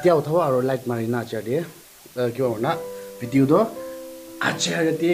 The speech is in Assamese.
এতিয়া উঠাব আৰু লাইট মাৰি না আচাৰ দিয়ে কি না ভিডিঅ'টো তো আচার দিয়ে